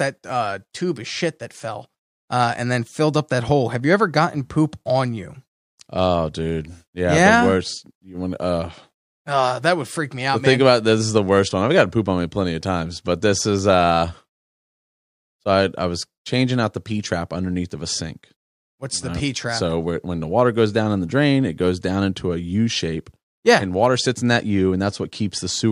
that uh, tube of shit that fell uh, and then filled up that hole? Have you ever gotten poop on you? Oh, dude. Yeah, yeah? the worst. You want to. Uh, uh, that would freak me out. think about this is the worst one. I've got to poop on me plenty of times, but this is uh. So I I was changing out the P trap underneath of a sink. What's the right? P trap? So when the water goes down in the drain, it goes down into a U shape. Yeah. And water sits in that U, and that's what keeps the sewer